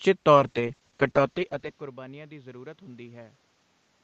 ਤੌਰ ਤੇ ਕਟੌਤੀ ਅਤੇ ਕੁਰਬਾਨੀਆਂ ਦੀ ਜ਼ਰੂਰਤ ਹੁੰਦੀ ਹੈ।